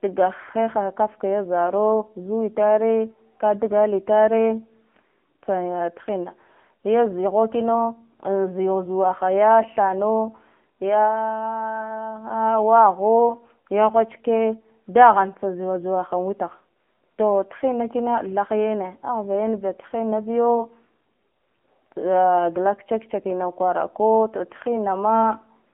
Taglheha kaff zi zaro zuwitare ka dgaltare tsa thima ya ziha kino an ziwa ziwa ya thano ya waho ya hweck dalan tsa ziwa ziwaha witha to tli kina thah yane ahba yan ba thinna biyo za glak check check na tsa kwara ko to thinna ma